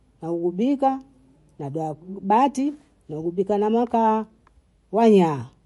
angubika, nagaa bati, nangubika na makaa wanyaa,